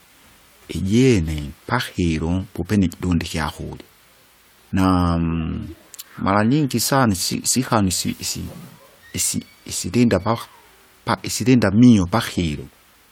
ijene, pakilo popene jidundi ikyakurya, naamu marnyingi sana isi- sikanu isi- isi- isi- isilinda paki- pa isilinda mio pakilo,